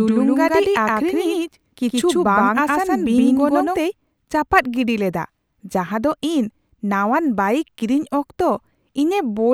ᱰᱩᱞᱩᱝ ᱜᱟᱹᱰᱤ ᱟᱹᱠᱷᱨᱤᱧᱤᱡ ᱠᱤᱪᱷᱩ ᱵᱟᱝᱼᱟᱥᱟᱱ ᱵᱤᱱ ᱜᱚᱱᱚᱝ ᱛᱮᱭ ᱪᱟᱯᱟᱫ ᱜᱤᱰᱤ ᱞᱮᱫᱟ ᱡᱟᱸᱦᱟ ᱫᱚ ᱤᱧ ᱱᱟᱣᱟᱱ ᱵᱟᱭᱤᱠ ᱠᱤᱨᱤᱧ ᱚᱠᱛᱚ ᱤᱧᱮ ᱵᱳᱞᱴ